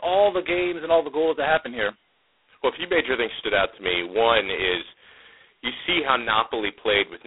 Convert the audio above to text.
all the games and all the goals that happened here? Well, a few major things stood out to me. One is you see how Napoli played with